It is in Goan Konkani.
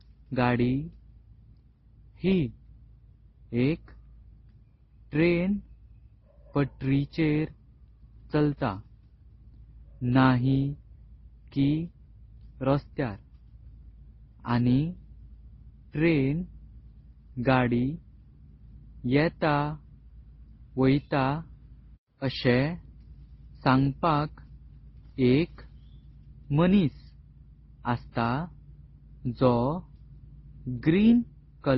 गाडी ही एक ट्रेन पत्रीचेर चालता। न्हयीं की रॉस्त्यार आणी ट्रेन गाडी येता वोयता अशे संगपाक एक मानिस आस्ता। जो ग्रीन